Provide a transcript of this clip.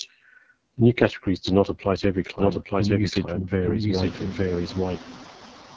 The new categories do not apply to every climb and usage varies widely.